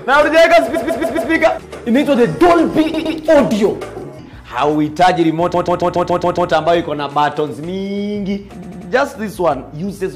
Na unaweka speaker. Inaitwa the Dolby Audio hauhitaji remote ambayo iko na buttons mingi just this one uses